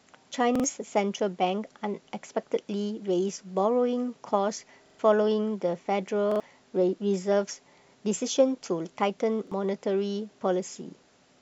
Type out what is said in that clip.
China's Central Bank unexpectedly raised borrowing costs following the federal Reserve's decision to tighten monetary policy